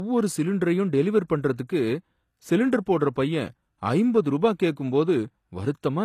ஒவ்வொரு சிலிண்டரையும் டெலிவர் பண்றதுக்கு, சிலிண்டர் போடுற பையன் ஐம்பது ரூபாய் கேக்கும்போது வருத்தமா